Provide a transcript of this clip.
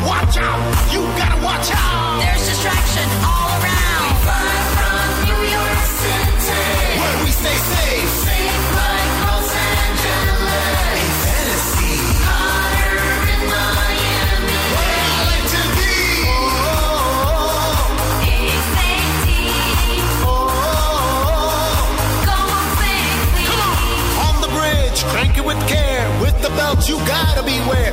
with the belt, you gotta beware.